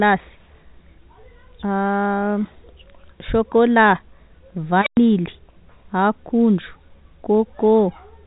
lagilasy, a chocolat, vanily, akondro, kôkô,